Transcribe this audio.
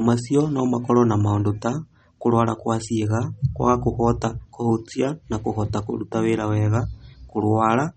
macio no makorũo na maũndũ ta: kũrũara kwa ciĩga; kwaga kũhota kũhutia na kũhota kũruta wĩra wega; kũrũara;